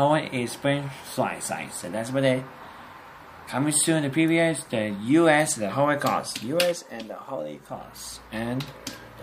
how it is spring fly size. So that's about it. Coming soon to PBS, the U.S. the Holocaust, U.S. and the Holocaust, and the